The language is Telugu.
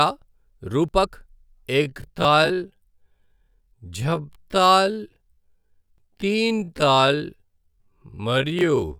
రూపక్, ఏక్తాల్, ఝప్తాల్, తింతాల్ మరియు